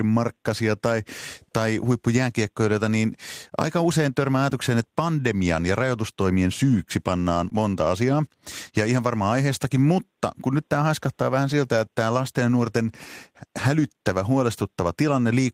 Markkasia tai, tai huippujääkiekkoja, niin aika usein törmää ajatukseen, että pandemian ja rajoitustoimien syyksi pannaan monta asiaa ja ihan varmaan aiheestakin, mutta kun nyt tämä haiskahtaa vähän siltä, että tämä lasten ja nuorten hälyttävä, huolestuttava tilanne,